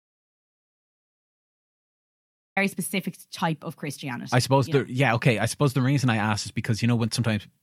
very specific type of Christianity. I suppose the yeah okay. I suppose the reason I asked is because you know when sometimes